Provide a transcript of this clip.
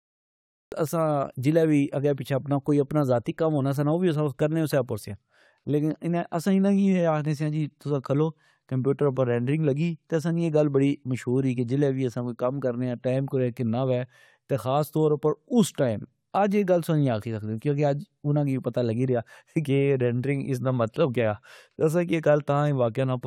اسا جسرہ وی جیڑا اسا نا زاتی کم ہونا سا نا او وی اسا کرنے اسہ اپر سیا لیکن اسا انا کی اے آکھنے سیا کہ تسا کھلو کمپیوٹر اپر رینڈرنگ لگی تہ اسا نی اے گل بڑی مشہور ای جسلہ وی اسا کم کرنے آ ٹئم کرہ کنا وہ تہ خاص طور اپر اس ٹئم اج تسا اے گل نے آکھی سکنے ،کیاکہ اج انا کی وی پتا لگی ریا کہ اے رینڈرنگ اسنا مطلب کہ آ اسا کی اے گل تا اے واقع نا